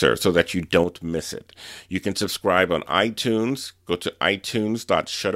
so that you don't miss it. You can subscribe on iTunes, go to